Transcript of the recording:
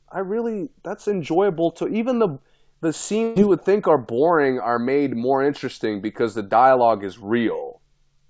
I really that's enjoyable to even the the scenes you would think are boring are made more interesting because the dialogue is real